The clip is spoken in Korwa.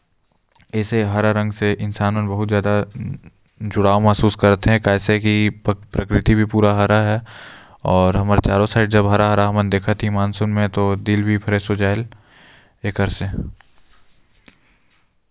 आऊ पौधे।